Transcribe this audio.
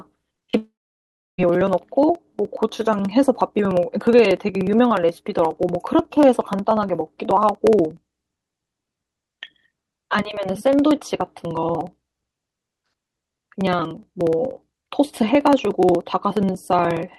기름 올려놓고 뭐 고추장 해서 밥 비벼 먹 그게 되게 유명한 레시피더라고. 뭐 그렇게 해서 간단하게 먹기도 하고 아니면은 샌드위치 같은 거 그냥 뭐 토스트 해가지고 닭가슴살 햄